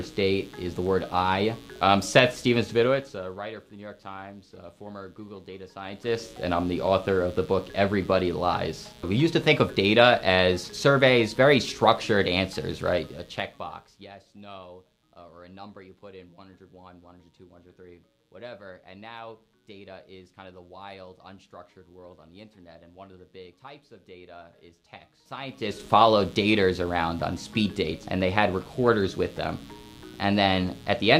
date is the word I. I'm Seth Stephens-Davidowitz, a writer for the New York Times, a former Google data scientist, and I'm the author of the book Everybody Lies. We used to think of data as surveys, very structured answers, right? A checkbox, yes, no, uh, or a number you put in 101, 102, 103, whatever. And now data is kind of the wild, unstructured world on the internet. And one of the big types of data is text. Scientists followed daters around on speed dates and they had recorders with them. And then at the end